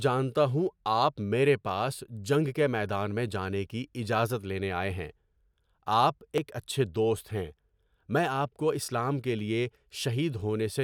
جانتا ہوں آپ میرے پاس جنگ کے میدان میں جانے کی اجازت لینے آئے ہیں۔ آپ ایک اچھے دوست ہیں۔ میں آپ کو اسلام کے لیے شہید ہونے سے